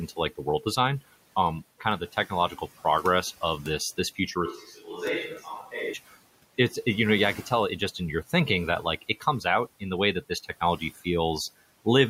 into like the world design, um, kind of the technological progress of this this futuristic civilization that's on the page. It's you know yeah, I could tell it just in your thinking that like it comes out in the way that this technology feels lived